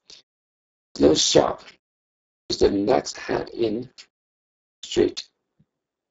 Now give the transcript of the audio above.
is no shop, is the Nags Head Inn Street.